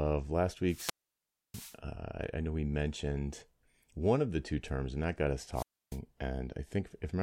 of last Uh, I know we mentioned one of the two terms, and that got us And I think, if I